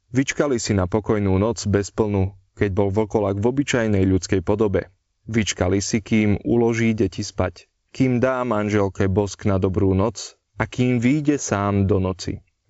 Vyčkali si na pokojnú noc bez plnu, keď bol vlkolak v obyčajnej ľudskej podobe. Vyčkali si, kým uloží deti spať, kým dá manželke bosk na dobrú noc a kým vyjde sám do noci.